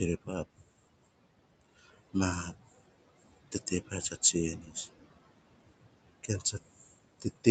repa ma tete piara tsa tsenis. Kaen tsa tete